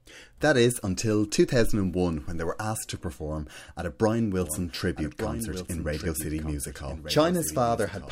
That is, until 2001 when they were asked to perform at a Brian Wilson tribute concert in Radio City Music Hall. China's father had